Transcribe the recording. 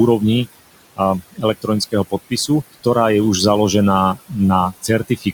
úrovni elektronického podpisu, ktorá je už založená na certifikáte,